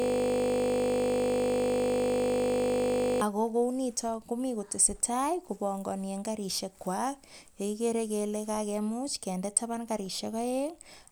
ako kou nitok komi kotese tai kopongoni eng karishek . Ni kigere kele kakimuch kinde taban karishek oeng,